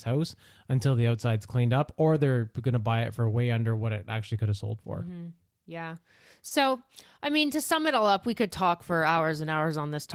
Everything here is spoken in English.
house until the outside's cleaned up or they're going to buy it for way under what it actually could have sold for. Mm-hmm. Yeah. So, I mean, to sum it all up, we could talk for hours and hours on this